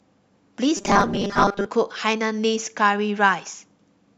please tell me how to cook Hainanese Curry Rice